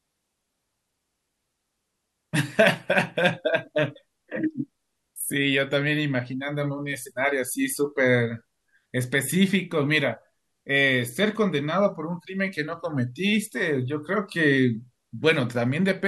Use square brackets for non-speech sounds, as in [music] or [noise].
[laughs] Sí, yo también imaginándome un escenario así súper específico. Mira, eh, ser condenado por un crimen que no cometiste, yo creo que, bueno, también depende